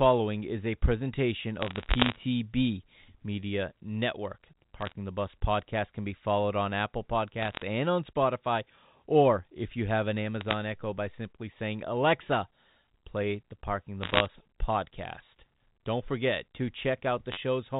following is a presentation of the PTB Media Network. Parking the Bus podcast can be followed on Apple Podcasts and on Spotify, or if you have an Amazon Echo, by simply saying, Alexa, play the Parking the Bus podcast. Don't forget to check out the show's